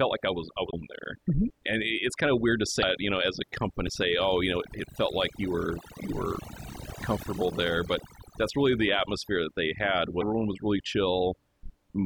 like I was I was home there, mm-hmm. and it, it's kind of weird to say that you know as a company say oh you know it, it, felt like you were you were comfortable there, but that's really the atmosphere that they had was everyone was really chill